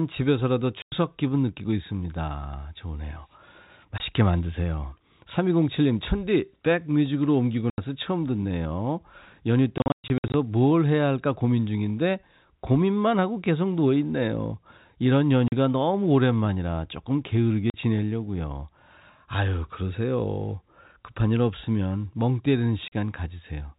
집에서라도 추석 기분 느끼고 있습니다. 좋으네요. 맛있게 만드세요. 3207님, 천디, 백뮤직으로 옮기고 나서 처음 듣네요. 연휴 동안 집에서 뭘 해야 할까 고민 중인데, 고민만 하고 계속 누워있네요. 이런 연휴가 너무 오랜만이라 조금 게으르게 지내려고요. 아유, 그러세요. 급한 일 없으면 멍 때리는 시간 가지세요.